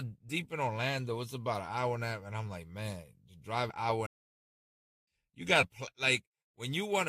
deep in Orlando. It's about an hour and a half, and I'm like, man, you drive hour You gotta pl- like when you want